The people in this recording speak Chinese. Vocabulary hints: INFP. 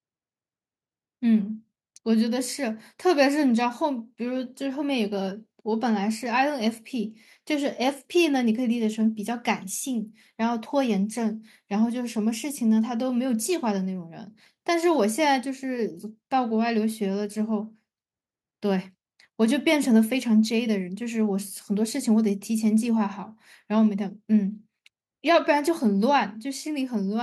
嗯，我觉得是，特别是你知道后，比如就是后面有个，我本来是 INFP，就是 FP 呢，你可以理解成比较感性，然后拖延症，然后就是什么事情呢，他都没有计划的那种人。但是我现在就是到国外留学了之后，对，我就变成了非常 J 的人，就是我很多事情我得提前计划好，然后每天，嗯，要不然就很乱，就心里很乱，